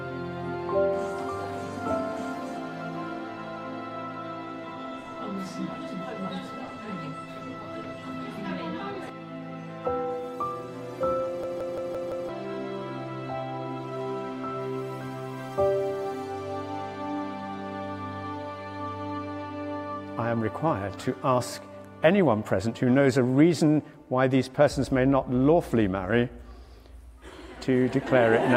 am required to ask anyone present who knows a reason why these persons may not lawfully marry to declare it